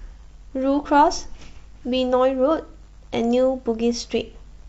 Rhu Cross Benoi Road and New Bugis Street